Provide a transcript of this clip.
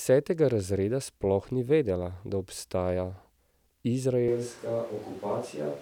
desetega razreda sploh ni vedela, da obstaja izraelska okupacija